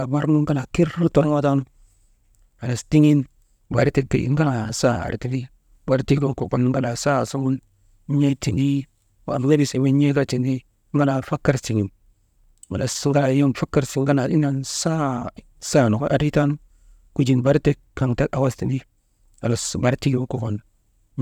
barnu ŋalaa kir torŋootaanu halas tiŋin barik tek tindi ŋalaa saa ar tindi, barik tiigin kokon ŋalaa saa suŋun n̰ee tindi, wa am deris emben n̰ee kaa tindi, ŋalaa fakar siŋen halas yom ŋalaa fakar siŋen ŋalaa indan saa sak nokoy andrii taanu, kogin barik tek kaŋ tek awas tindi, halas barik tiigin kokon